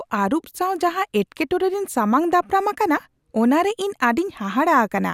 ᱟᱹᱨᱩᱵ ᱥᱟᱶ ᱡᱟᱦᱟ ᱮᱴᱠᱮᱴᱚᱲᱮ ᱨᱤᱧ ᱥᱟᱢᱟᱝ ᱫᱟᱯᱨᱟᱢ ᱟᱠᱟᱱᱟ ᱚᱱᱟᱨᱮ ᱤᱧ ᱟᱹᱰᱤᱧ ᱦᱟᱦᱟᱲᱟ ᱟᱠᱟᱱᱟ